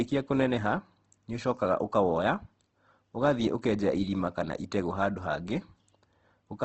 kũneneha, nĩ ũcokaga ũkawoya, ũgathiĩ ũkenja irima kana itegũ handũ hangĩ,